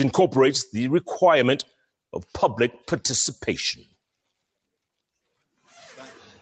incorporates the requirement of public participation.